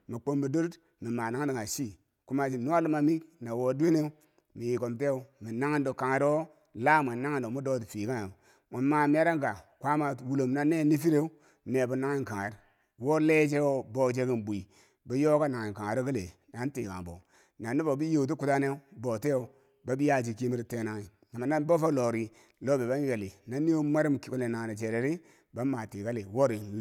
me managheu ti kanghe chi kuma chin nuwa lomamik no who duwe neu meyiko tiye me naghen do kenghero lamwen nanghen do mo doti fiye kanghen momamaranka kwama wulom na ne niffireu nebo naghen kagher who lee che wo bou che kin bwi boyo kangahen kanghe ro kile han tikanbo na nobobo yeuti cuta neu boutiyeu yachi kemer tenaghi amma na bofo lodi lo beu bon ywelli no niwo mwarom kulen nagnere cheri bom ma kikalli wori